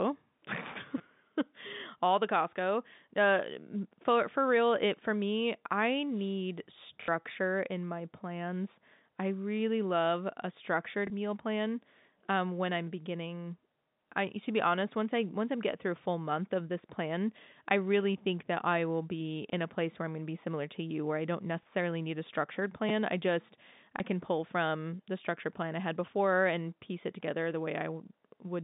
all the Costco. Uh, for for real, it for me, I need structure in my plans. I really love a structured meal plan. Um, when I'm beginning, I to be honest, once I once I get through a full month of this plan, I really think that I will be in a place where I'm going to be similar to you, where I don't necessarily need a structured plan. I just I can pull from the structured plan I had before and piece it together the way I would